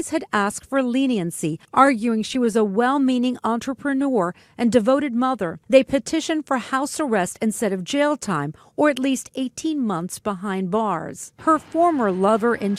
had asked for leniency, arguing she was a well meaning entrepreneur and devoted mother. They petitioned for house arrest instead of jail time, or at least 18 months behind bars. Her former lover and